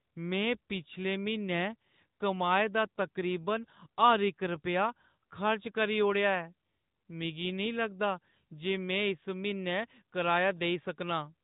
में पिछले म्हीनै कमाए दा तकरीबन हर इक रपेआऽ खर्च करी ओड़ेआ ऐ। मिगी नेईं लगदा जे में इस म्हीनै कराया देई सकनां।